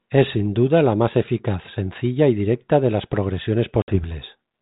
Es sin duda la más eficaz, sencilla y directa de las progresiones posibles.